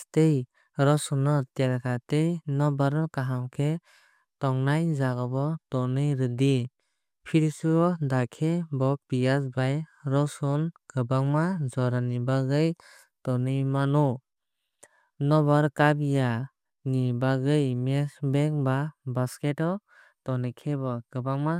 tei rosun no telkar tei nokbar kaham khe tongnai jagao tonwi di. Fridge o dakhe bo piyaj bai rosun no kwbangma jora ni bagwui tonui mano. Nokbar hapya ni bagwi mesh bag ba basket tonikhe bo kwbangma